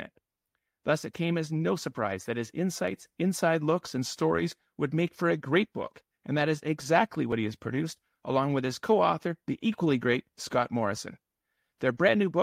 Thus, it came as no surprise that his insights, inside looks, and stories would make for a great book, and that is exactly what he has produced, along with his co author, the equally great Scott Morrison. Their brand new